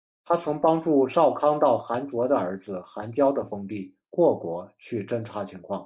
她曾帮助少康到寒浞的儿子寒浇的封地过国去侦察情况